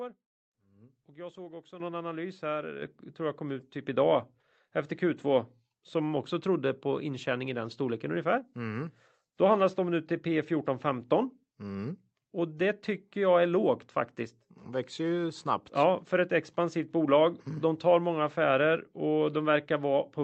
år. Mm. Och jag såg också någon analys här, eh, tror jag kom ut typ idag, efter Q2, som också trodde på intjäning i den storleken ungefär. Mm. Då handlas de nu till P1415. Mm. Och det tycker jag är lågt faktiskt. växer ju snabbt. Ja, för ett expansivt bolag. Mm. De tar många affärer och de verkar vara på